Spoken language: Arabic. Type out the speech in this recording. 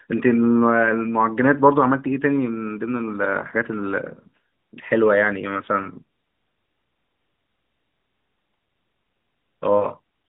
انت الم- المعجنات برضو عملت ايه تاني من ضمن الحاجات ال- الحلوه يعني مثلا اه